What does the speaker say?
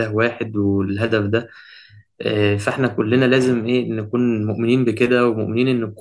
إله واحد والهدف ده آه، فاحنا كلنا لازم ايه نكون مؤمنين بكده ومؤمنين ان